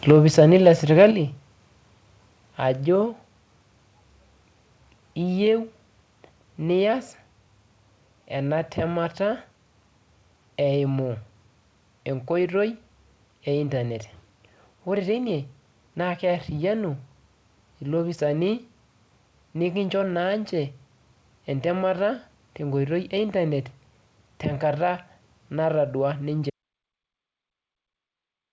ilopisani lesirkali ajo iyieu niyas ena temata eimu enkoitoi e internet ore teine naa kearriyianu ilopisani nikincho naanche entemata tenkoitoi e internet tenkata natadua ninche